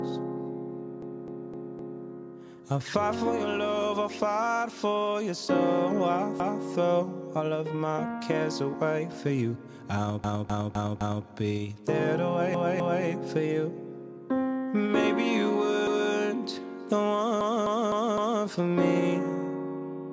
i fight for your love, i fight for your soul. i throw all of my cares away for you. I'll be there to wait for you. Maybe you weren't the one for me.